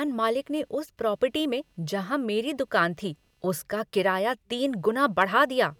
मालिक ने उस प्रॉपर्टी में जहाँ मेरी दुकान थी, उस का किराया तीन गुना बढ़ा दिया ।